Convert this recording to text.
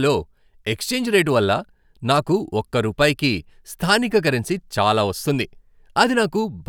exchange rate వల్ల నాకు ఒక రూపాయికి స్థానిక కరెన్సీ చాలా వస్తుంది, అది నాకు